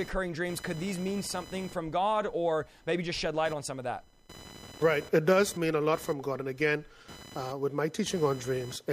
reoccurring dreams. Could these mean something from God, or maybe just shed light on some of that? Right. It does mean a lot from God. And again, uh, with my teaching on dreams,